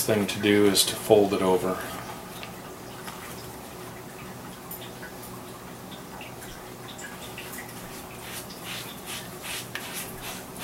thing to do is to fold it over.